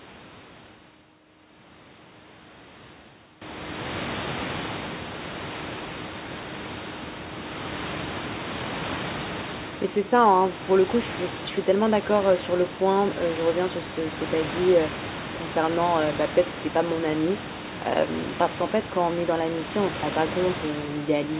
Mais c'est ça, hein. Pour le coup, je suis, je suis tellement d'accord euh, sur le point. Euh, je reviens sur ce, ce que tu as dit euh, concernant, euh, bah, peut-être c'était pas mon ami. Euh, parce qu'en fait, quand on est dans l'amitié, on se rend pas compte, euh, on idéalise